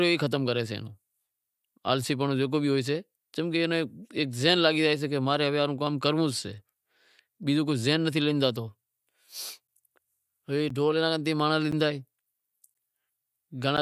ئی ختم کریسے، چمکہ ایئے ناں ایک ذہن لاگی زائیسے کہ ماں نیں کیوو کام کرنڑو سے، بیزو کوئی ذہن نتھی لاگی زاتو، گھنڑا